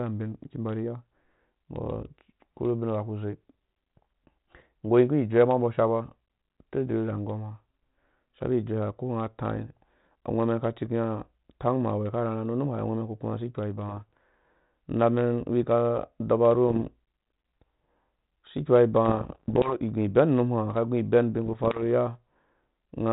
abin ĩmba riya umbo akurhu ubingha uku uzee inggoi nggu ijue uma umbo aka shapa uta dalili anggɔma ishapi ijuɛ ukonga ataĩ angwɛ̃ mɛn aka cika atang umum uwa aka rharha nu unum ha ungwɛ mem uku kũnga asi ikpoa ibibanga unapmɛn uwuruwi aka ado'sa ru mum, ikpoa ibi banga bor igũ ibɛn unum hã unga